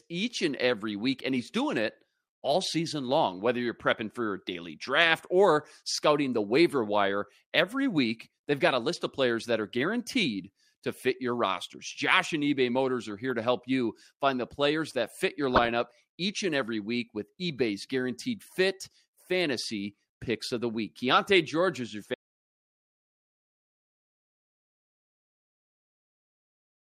each and every week. And he's doing it all season long, whether you're prepping for your daily draft or scouting the waiver wire. Every week, they've got a list of players that are guaranteed to fit your rosters. Josh and eBay Motors are here to help you find the players that fit your lineup each and every week with eBay's guaranteed fit fantasy picks of the week. Keyonte George is your fantasy